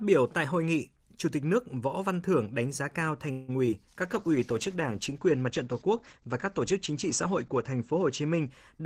biểu tại hội nghị, Chủ tịch nước Võ Văn Thưởng đánh giá cao thành ủy, các cấp ủy tổ chức Đảng, chính quyền mặt trận Tổ quốc và các tổ chức chính trị xã hội của thành phố Hồ Chí Minh